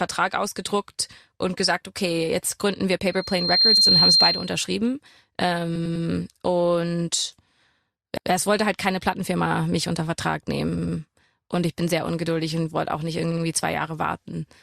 Vertrag ausgedruckt und gesagt, okay, jetzt gründen wir Paper Plane Records und haben es beide unterschrieben. Ähm, und es wollte halt keine Plattenfirma mich unter Vertrag nehmen. Und ich bin sehr ungeduldig und wollte auch nicht irgendwie zwei Jahre warten.